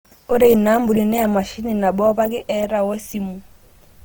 Ore ina ampuni naa emashini nabo opake eeta woe simu